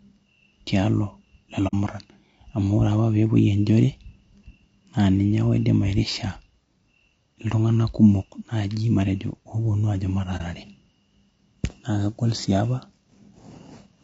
tialo, lelo muran. amu ore apa pee epuoiejore naa ninye oidim airisha iltunganak kumok naaji, matejo looidim ataarer, naa kegol sii apa.